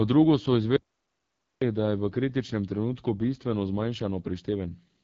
drugo so izvedenci da je bil v kritičnem trenutku bistveno zmanjšano prišteven.